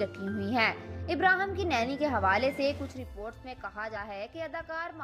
रखी हुई है इब्राहिम की नैनी के हवाले से कुछ रिपोर्ट्स में कहा है कि अदाकार